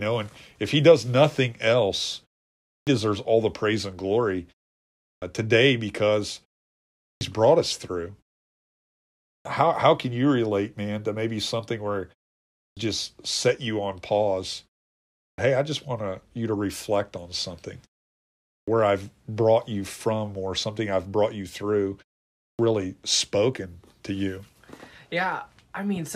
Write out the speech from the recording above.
know, and if He does nothing else, deserves all the praise and glory today because He's brought us through. how how can you relate, man, to maybe something where just set you on pause "Hey, I just want you to reflect on something." where I've brought you from or something I've brought you through, and really spoken to you. Yeah, I mean